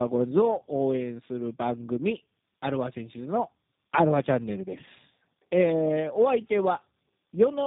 ゴンズを応援する番組アルファセンのアルファチャンネルです。えー、お相手は世の